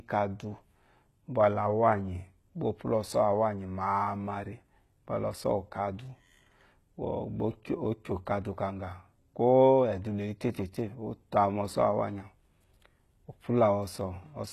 kadu mbala wanyi nyɔ pula osowawanyimamari uba loso wu kadu momo gba atawu moso uwa wanyiwu opulawu oso, oso